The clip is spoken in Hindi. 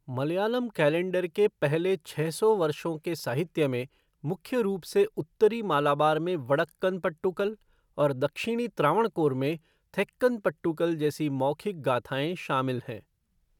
मलयालम कैलेंडर के पहले छः सौ वर्षों के साहित्य में मुख्य रूप से उत्तरी मालाबार में वडक्कन पट्टुकल और दक्षिणी त्रावणकोर में थेक्कन पट्टुकल जैसी मौखिक गाथाएं शामिल हैं।